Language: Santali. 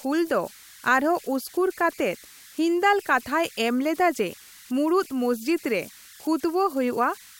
ᱦᱩᱞ ᱫᱚ ᱟᱨᱦᱚᱸ ᱩᱥᱠᱩᱨ ᱠᱟᱛᱮᱫ ᱦᱤᱱᱫᱟᱞ ᱠᱟᱛᱷᱟᱭ ᱮᱢ ᱞᱮᱫᱟ ᱡᱮ, ᱢᱩᱲᱩᱫ ᱢᱚᱥᱡᱤᱫ ᱨᱮ ᱠᱷᱩᱛᱵᱟ ᱦᱩᱭᱩᱜᱼᱟ